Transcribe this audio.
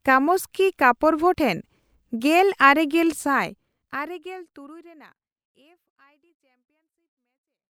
Kamsky Karpov ᱴᱷᱮᱱ ᱜᱮᱞ ᱟᱨᱮᱜᱮᱞ ᱥᱟᱭ ᱟᱨᱮᱜᱮᱞ ᱛᱩᱨᱩᱭ ᱨᱮᱱᱟᱜ F I D championship match A